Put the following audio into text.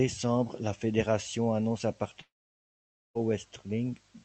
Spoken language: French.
décembre, la fédération annonce un partenariat Pro Wrestling